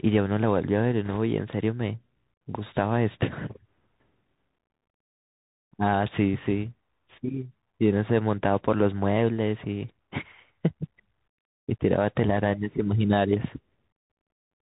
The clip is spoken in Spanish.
y ya uno la vuelve a ver y uno, oye, en serio me gustaba esto. Ah, sí, sí, sí. Y uno se montaba por los muebles y, y tiraba telarañas imaginarias.